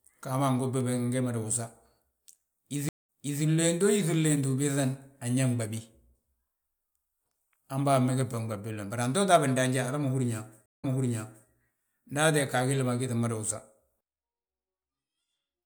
ghaa ma angób bembe, nge mada wusa. Yíŧi unléeti woo yíŧi unléeti ubiiŧani, anyaa nɓabi. Hamma ameges bo nɓab billi ma bari antoote a bindanja hala ma húrin yaa: Nda atee ghaa gilli ma gee ttin mada wusa.